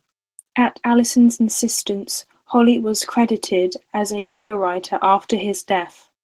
At Allison's insistence, Holly was credited as a co-writer after his death.